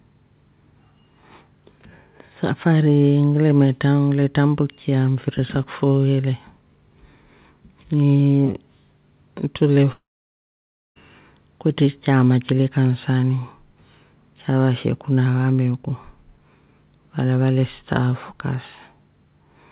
Safari ngiile me metrambukie mfiri sa kifuui le niii trulefuma kwetre chama chaama kili kanisani cha vasheku na vameku walya vale staafu kasi